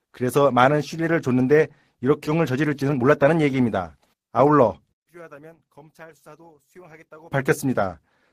그래서 많은 신뢰를 줬는데 이렇게 부정을 저지를지는 몰랐다는 얘기입니다. 아울러 필요하다면 검찰 수사도 수용하겠다고 밝혔습니다.